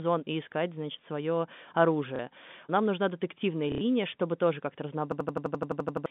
сезон и искать, значит, свое оружие. Нам нужна детективная линия, чтобы тоже как-то разнообразить